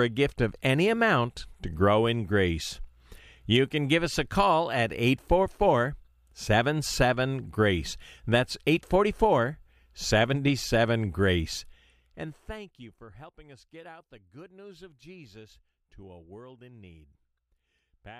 a gift of any amount to grow in grace. You can give us a call at 844 77 Grace. That's 844 77 Grace. And thank you for helping us get out the good news of Jesus to a world in need.